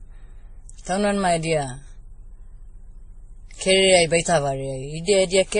taunmanima edia, kerereai baita vareai. Idia edia